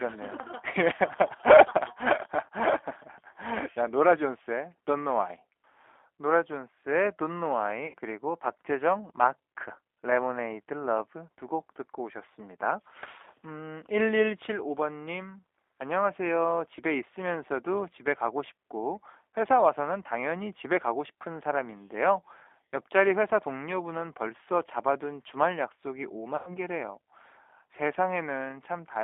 보내주셨네요. 야, 노라 존스의 Don't Know Why. 노라 존스의 Don't Know Why 그리고 박재정 마크 레모네이드 러브 두 곡 듣고 오셨습니다. 음, 1175번님 안녕하세요. 집에 있으면서도 집에 가고 싶고 회사 와서는 당연히 집에 가고 싶은 사람인데요. 옆자리 회사 동료분은 벌써 잡아둔 주말 약속이 5만 개래요. 세상에는 참